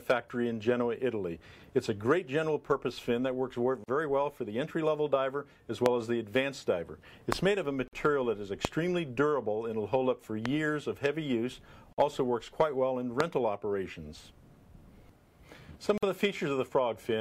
factory in Genoa, Italy. It's a great general purpose fin that works very well for the entry level diver as well as the advanced diver. It's made of a material that is extremely durable and will hold up for years of heavy use. Also works quite well in rental operations. Some of the features of the frog fin,